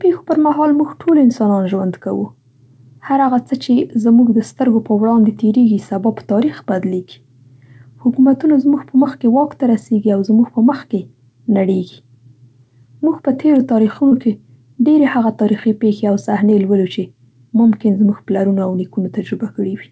پېښې پر مهال موږ ټول انسانان ژوند کوو. هر هغه څه چې زموږ د سترګو په وړاندې تېرېږي سبا په تاریخ بدلېږي. حکومتونه زموږ په مخ کې واک ته رسېږي او زموږ په مخ کې نړېږي. موږ په تېرو تاریخونو کې ډېرې هغه تاریخي پېښې او صحنې لولو چې ممکن زموږ پلونو او نیکونو تجربه کړې وي